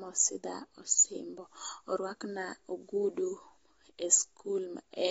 mosidha osimbo. Orwakna ogudu e skul e